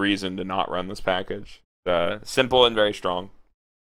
reason to not run this package. Uh, simple and very strong.